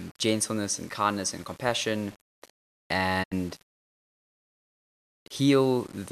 gentleness and kindness and compassion and heal